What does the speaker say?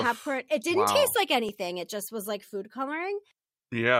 Ugh. popcorn, it didn't wow. taste like anything. It just was like food coloring. Yeah,